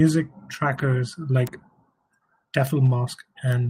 Music trackers like DefleMask and